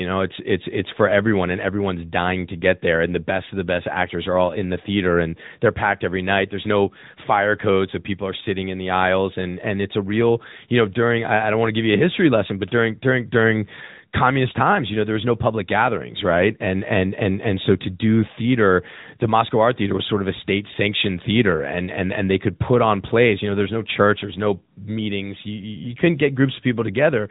know, it's it's it's for everyone, and everyone's dying to get there. And the best of the best actors are all in the theater, and they're packed every night. There's no fire code, so people are sitting in the aisles, and and it's a real you know during I, I don't want to give you a history lesson, but during during during communist times, you know, there was no public gatherings, right? And and and and so to do theater, the Moscow Art Theater was sort of a state sanctioned theater, and and and they could put on plays. You know, there's no church, there's no meetings, you, you couldn't get groups of people together.